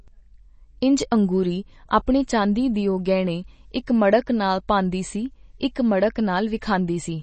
ਇੰਜ ਅੰਗੂਰੀ ਆਪਣੇ ਚਾਂਦੀ ਦਿਓ ਗਹਿਣੇ ਇਕ ਮੜਕ ਨਾਲ ਪਾਂਦੀ ਸੀ, ਇਕ ਮੜਕ ਨਾਲ ਵਿਖਾਂਦੀ ਸੀ.